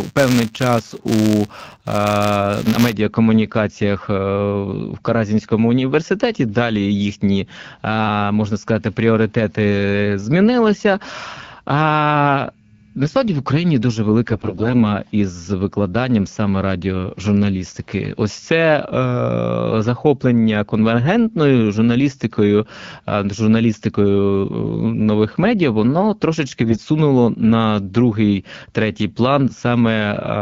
певний час у э, на медіакомунікаціях э, в Каразінському університеті. Далі їхні, можна сказати, пріоритети змінилися. Насправді в Україні дуже велика проблема із викладанням саме радіожурналістики. Ось це е, захоплення конвергентною журналістикою, е, журналістикою е, нових медіа, воно трошечки відсунуло на другий, третій план саме е,